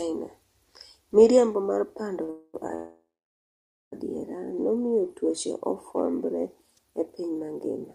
China, miriambo mar pando adiera nomiyo tuoche ofwambre e piny